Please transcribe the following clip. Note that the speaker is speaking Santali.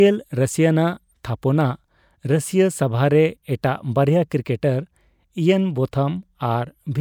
ᱜᱮᱞ ᱨᱟᱹᱥᱤᱭᱟᱱᱟᱜ ᱛᱷᱟᱯᱚᱱᱟᱜ ᱨᱟᱹᱥᱤᱭᱟ ᱥᱵᱷᱟ ᱨᱮ ᱮᱴᱟᱜ ᱵᱟᱨᱭᱟ ᱠᱨᱤᱠᱮᱴᱟᱨ ᱤᱭᱟᱱ ᱵᱳᱛᱷᱟᱢ ᱟᱨ